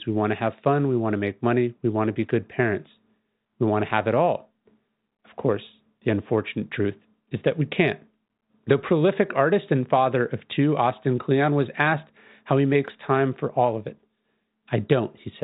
We want to have fun, we want to make money, we want to be good parents. We want to have it all. Of course, the unfortunate truth is that we can't. The prolific artist and father of two, Austin Kleon, was asked how he makes time for all of it. I don't, he